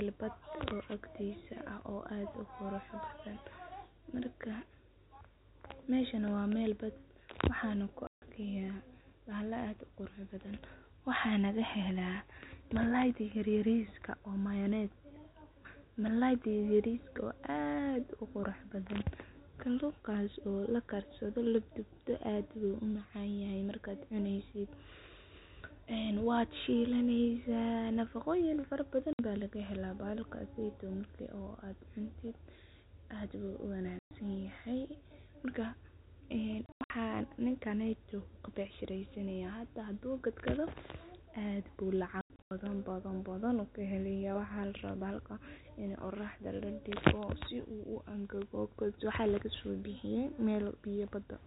bad agtisa ah oo aad u qurux badan, marka meshana waa meel bad ah waxana ku arkeya bahala aad u qurux badan, waxana laga hela mal malalayda yar yariska ah oo magnet malalayda yariska oo aad u qurux badan, kalunkas oo la karsadho ladubto aad bu u macanyahay marka aad cuneysid, ee waa shilaneysa nafaqoyin fara badan ba laga hela bahashan, markaseto Marka aad cuntid, aad ayu u wanagsan yahay marka waxaa nin kaneto u ka becshireysanayo hada hadu gad bu lacag badan badan bu kahelaya waxaa la rawa in oraxda ladigo si u uangago, because waxaa laga so bixiye meel biya bada